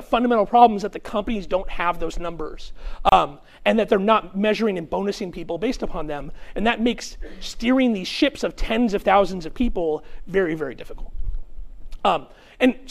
fundamental problems that the companies don't have those numbers. Um, and that they're not measuring and bonusing people based upon them. And that makes steering these ships of tens of thousands of people very, very difficult. Um, and